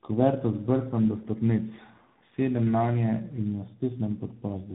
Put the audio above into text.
Kuverto zbrcam do stopnic, sedem nanje, in jo stisnem pod pazduho.